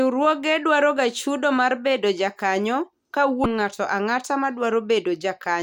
Riwruoge dwaro ga chudo mar bedo jakanyo kowuok ng'ato ang'ata madwaro bedo jakanyo